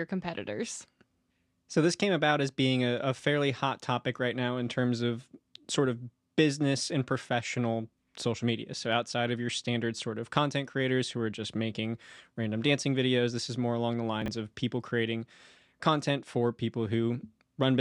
competitors. So, this came about as being a, a fairly hot topic right now in terms of sort of business and professional social media. So outside of your standard sort of content creators who are just making random dancing videos, this is more along the lines of people creating content for people who run